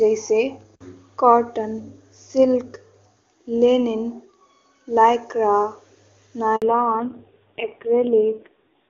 जइसन cotton, silk, linen, lycra, nylon, acrylic,